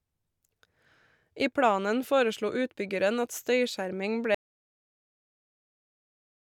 I planen foreslo utbyggeren at støyskjerming ble